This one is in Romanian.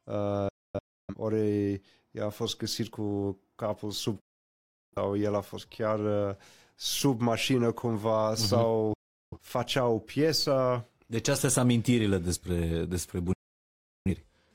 Uh, ori a fost găsit cu capul sub sau el a fost chiar uh, sub mașină cumva uh-huh. sau facea o piesă. Deci astea sunt amintirile despre, despre bunii, amintiri.